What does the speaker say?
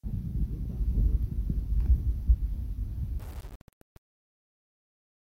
ko ngatutiet nambarit lo eng mwaet kele kisub icheket